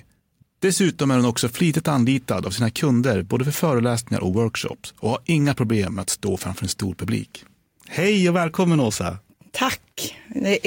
Dessutom är hon också flitigt anlitad av sina kunder både för föreläsningar och workshops och har inga problem med att stå framför en stor publik. Hej och välkommen Åsa! Tack! Det